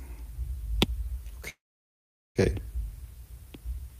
Okay.